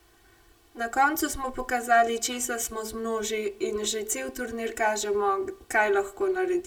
Na koncu smo pokazali, česa smo zmnoži, in že cel turnir kažemo, kaj lahko naredimo.